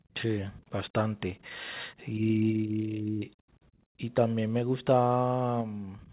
Sí, bastante. Y, y también me gusta, mm,